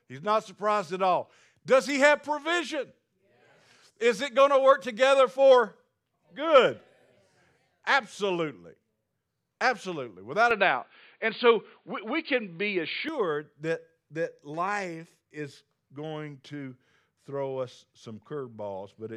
He's not surprised at all. Does he have provision? Yes. Is it going to work together for good? Absolutely. Absolutely, without a doubt. And so we, we can be assured that, that life is going to throw us some curveballs, but